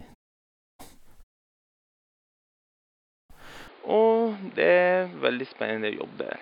Og det veldig spennende jobb der.